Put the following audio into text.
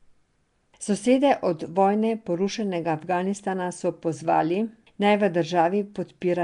Sosede od vojne porušenega Afganistana so pozvali, da naj v državi podpirajo